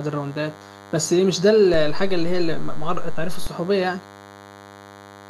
الراوندات بس إيه، مش ده ال- الحاجه اللي هي اللي م- مع- تعريف الصحوبيه يعني